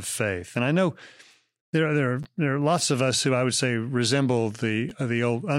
Faith. And I know there, there, there are lots of us who I would say resemble the, the old